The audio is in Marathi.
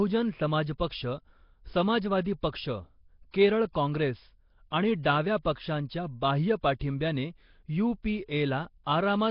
बहुजन समाज पक्ष, समाजवादी पक्ष, केरळ काँग्रेस आणि डाव्या पक्षांच्या बाह्य पाठिंब्याने यू.पी.ए.ला आरामात